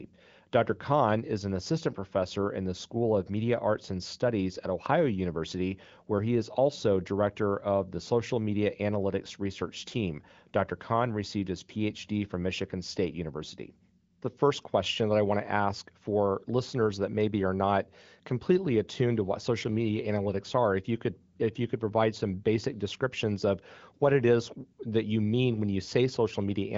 Dr. Kahn is an assistant professor in the School of Media Arts and Studies at Ohio University, where he is also director of the Social Media Analytics Research Team. Dr. Kahn received his PhD from Michigan State University the first question that I want to ask for listeners that maybe are not completely attuned to what social media analytics are. If you could if you could provide some basic descriptions of what it is that you mean when you say social media